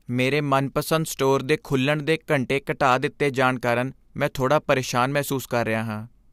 ਮੇਰੇ ਮਨਪਸੰਦ ਸਟੋਰ ਦੇ ਖੁੱਲਣ ਦੇ ਘੰਟੇ ਘਟਾ ਦਿੱਤੇ ਜਾਣ ਕਾਰਨ ਮੈਂ ਥੋੜਾ ਪਰੇਸ਼ਾਨ ਮਹਿਸੂਸ ਕਰ ਰਿਹਾ ਹਾਂ।